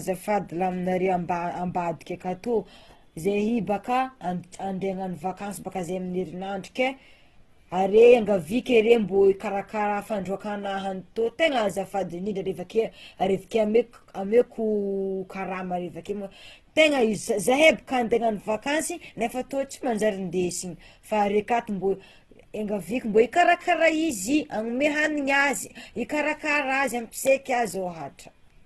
Azafady aminareo amba- ambadika akato zey io baka and- ande hagnano vakansy baka zey amin'ny erignandro io ke are engaviko ere mba hikarakara fandroàkanah an tô tegna azafady ndrindra re avake ameko ameko karama are avake ma tegna izy zahe baka ande hagnano vakansy nefa tô tsy manjary ndesina fa are kato mba engaviko mba hikarakara izy hanome hagniny azy hikarakara azy ampiseky azy ôhatra.